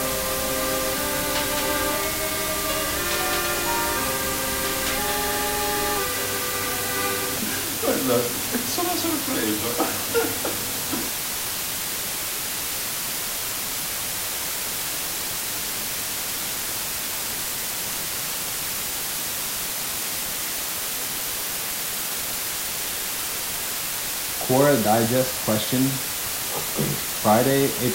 Bella, sono sorpreso. Quora Digest question. Friday, April